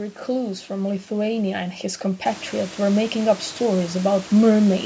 recluse from Lithuania and his compatriot were making up stories about mermaids